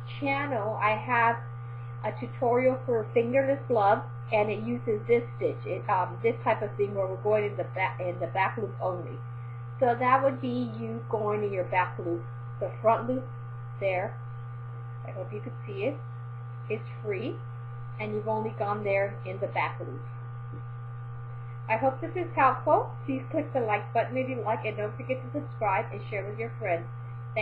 channel, I have a tutorial for fingerless glove, and it uses this stitch, it, um, this type of thing where we're going in the back in the back loop only. So that would be you going in your back loop. The front loop there. I hope you can see it. It's free, and you've only gone there in the back loop. I hope this is helpful. Please click the like button if you like, and don't forget to subscribe and share with your friends.